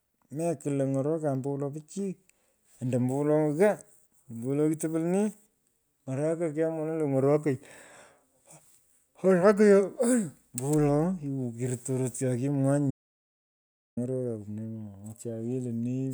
Mekwal lo ang’orokan ombowolo pichy ando ombowolo ghaa. ombowolo kitopo lonee. ng’araka kiamuananyi lo ong’oroko. ng’araka nyoman. obowolo. kikokirr tororot cha kimwaghanyi ny’oroke ka kumnee no. mochan yighee lo nee.